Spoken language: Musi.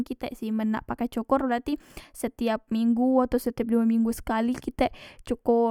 kitek sih men nak pakai cokor berarti setiap minggu atau setiap due minggu sekali kitek cokor